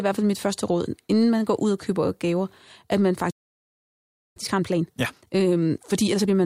i hvert fald mit første råd, inden man går ud og køber gaver, at man faktisk har en plan. Ja. Øhm, fordi ellers så bliver man